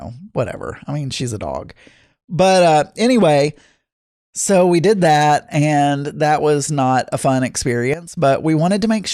whatever. I mean, she's a dog. But uh, anyway, so we did that, and that was not a fun experience. But we wanted to make